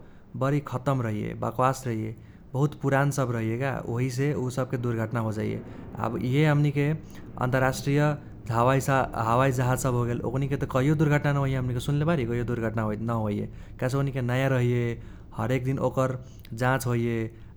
बरी खतम रहैये, बक्बास रहैये, बहुत पुरान सब रहैये का ओहिसे उसबके दुर्घटना होजाइये । आब इहे हमनीके अन्तर्राष्ट्रिय हावाईजाहाज सब होगेल ओक्नी त दुर्घटना न होइये हमनीके सुन्ले बारी उइहे दुर्घटना होइत न होइये काहेसे ओक्नी नाया रहैये, हरेक दिन ओकर जाच होइये ।